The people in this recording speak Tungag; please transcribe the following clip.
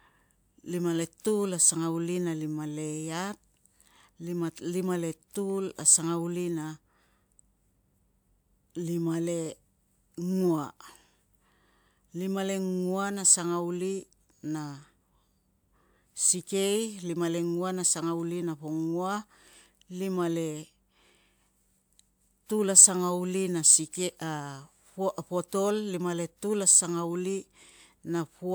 Lima letul a sangauli na lima le iat, lima le tul a sangauli na lima lengua, lima lengua na sangauli na sikei, lima lengua na sangauli na pongua, lima letul a sangauli na potol, lima le tul a sangauli na puat,